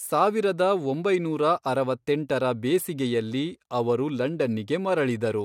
ಸಾವಿರದ ಒಂಬೈನೂರ ಅರವತ್ತೆಂಟರ ಬೇಸಿಗೆಯಲ್ಲಿ ಅವರು ಲಂಡನ್ನಿಗೆ ಮರಳಿದರು.